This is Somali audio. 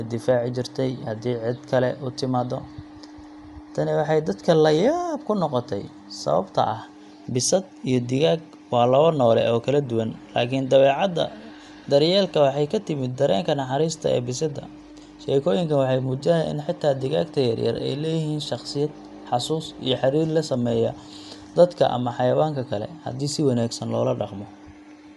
difaaci jirtay haddii cid kale u timaado. Tani waxay dadka la yaab ku noqotay, sababtoo ah bisad iyo digaag waa labo noole oo kala duwan, laakiin dabeecadda daryeelka waxay ka timid dareenka naxariista ee bisadda. Sheekooyinkan waxay muujinayaan in xitaa digaagta yar yar ay leeyihiin shakhsiyad, xusuus, iyo xiriir la sameeya dadka ama xayawaanka kale haddii si wanaagsan loola dhaqmo.